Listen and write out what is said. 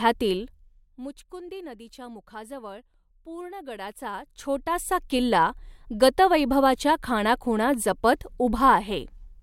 जिल्यातील मुचकुंदी नदीच्या मुखाजवळ पूर्णगडाचा छोटासा किल्ला गतवैभवाच्या खाणाखूणा जपत उभा आहे.